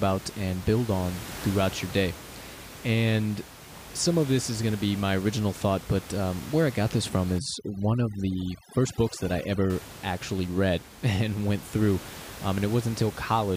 about and build on throughout your day. And some of this is going to be my original thought, but um, where I got this from is one of the first books that I ever actually read and went through. Um, and it wasn't until college